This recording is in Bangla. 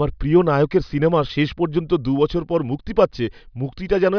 আমার প্রিয় নায়কের সিনেমা শেষ পর্যন্ত দু বছর পর মুক্তি পাচ্ছে, মুক্তিটা যেন